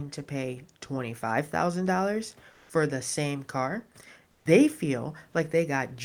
to pay $25,000 for the same car, they feel like they got